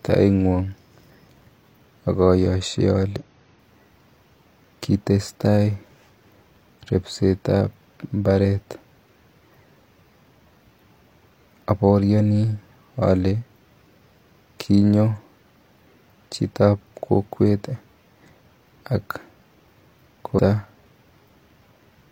tait ng'uang akayashei ale kitestai ribsetab mbaret abaoriani ale kinyo, chitab kokwet ih akoyapta